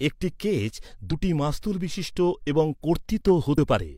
একটি কেচ, দু’টি মাস্তুল বিশিষ্ট এবং কর্তিতও হতে পারে।